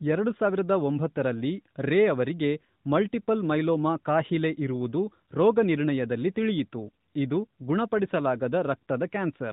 ಎರಡು ಸಾವಿರದ ಒಂಬತ್ತರಲ್ಲಿ, ರೇ ಅವರಿಗೆ ಮಲ್ಟಿಪಲ್ ಮೈಲೋಮಾ ಕಾಹಿಲೆ ಇರುವುದು ರೋಗನಿರ್ಣಯದಲ್ಲಿ ತಿಳಿಯಿತು, ಇದು ಗುಣಪಡಿಸಲಾಗದ ರಕ್ತದ ಕ್ಯಾನ್ಸರ್.